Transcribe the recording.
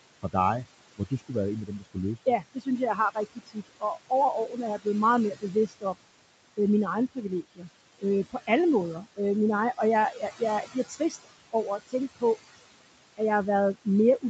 for dig, hvor du skulle være en af dem, der skulle løse det? Ja, det synes jeg, jeg har rigtig tit, og over årene er jeg blevet meget mere bevidst om øh, mine egne privilegier, øh, på alle måder, øh, mine egne, og jeg, jeg, jeg bliver trist over at tænke på, øh, at jeg har været mere